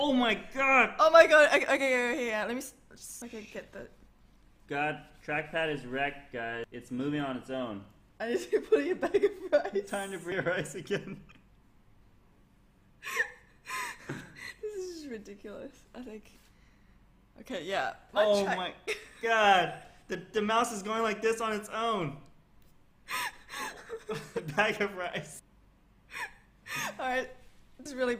Oh my god. Oh my god. Okay, okay, okay yeah. Let me see I can get the God, trackpad is wrecked, guys. It's moving on its own. I need to put in a bag of rice. Time to bring of rice again. this is just ridiculous. I think. Okay, yeah. My oh track... my god. The, the mouse is going like this on its own. bag of rice. Alright. is really